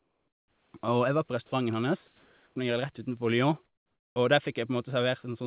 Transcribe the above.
Og jeg var på restauranten hans, som ligger rett utenfor Lyon, og der fikk jeg på en måte servert en sånn